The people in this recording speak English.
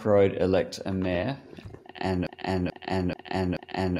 Road elects a mayor and a council